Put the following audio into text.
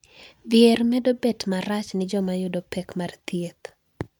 Dhier medo bedo marach ne joma yudo pek mag thieth